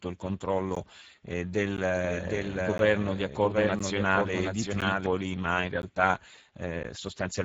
il controllo eh, del eh, governo di accordo nazionale di Tripoli, ma in realtà eh, sostanzialmente